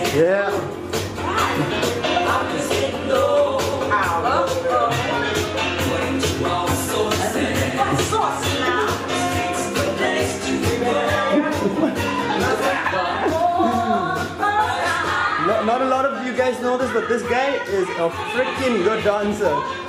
Yeah. not a lot of you guys know this, but this guy is a freaking good dancer.